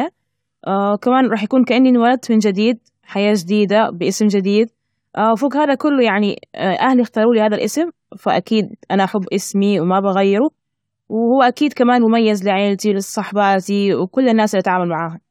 وكمان رح يكون كأني انولدت من جديد، حياة جديدة باسم جديد، وفوج هذا كله يعني أهلي اختاروا لي هذا الاسم، فأكيد أنا أحب اسمي وما بغيره، وهو أكيد كمان مميز لعيلتي لصاحباتي وكل الناس إللي اتعامل معاهم.